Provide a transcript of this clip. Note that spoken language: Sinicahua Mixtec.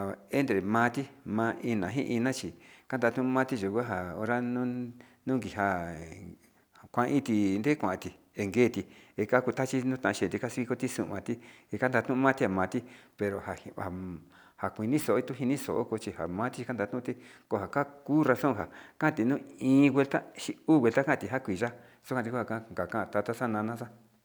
entre mati manjina nji ina chi kandia tuu maxhi iho nja hora nun nunkijai kuan iti ndei kuanti dengueti deka kuxhixno kuanti kachi ndikoti xundi njanda tio mati kuanti pero njakuinixo kuini xo'o kochi njanoti kanandoti kuaka kuu razón njá nati no iin vuelta xhi uu vuelta kuanti njakuiya xuanti kan njakan tata xanana xa'a.